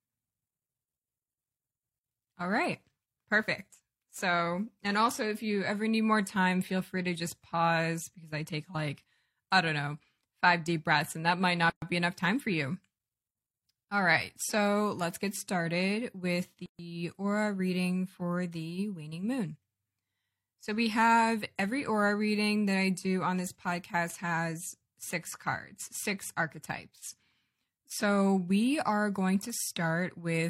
All right. Perfect. So, and also if you ever need more time, feel free to just pause because I take like, I don't know, five deep breaths, and that might not be enough time for you. All right. So let's get started with the aura reading for the waning moon. So we have every aura reading that I do on this podcast has six cards, six archetypes. So we are going to start with